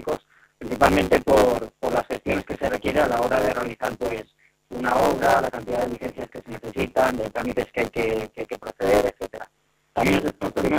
principalmente por, las gestiones que se requiere a la hora de realizar pues una obra, la cantidad de licencias que se necesitan, de trámites que hay que, proceder, etcétera. También el sector primario,